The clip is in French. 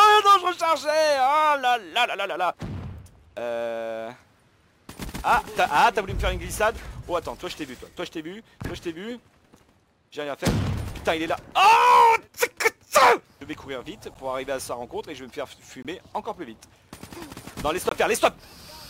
Oh non, je rechargeais Oh là là là là là là Euh... Ah, ah, t'as voulu me faire une glissade Oh attends, toi je t'ai vu, toi. Toi je t'ai vu, toi je t'ai vu. J'ai rien à faire. Putain, il est là. Oh Je vais courir vite pour arriver à sa rencontre et je vais me faire fumer encore plus vite. Non, laisse-toi faire, laisse-toi